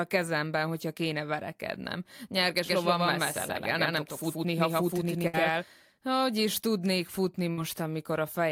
a kezemben, hogyha kéne verekednem. Nyerges lovam messze legel, nem tudok futni, ha futni kell. Hogy is tudnék futni most, amikor a fejem